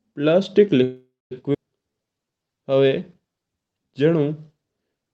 plastic liquid हुया है जिना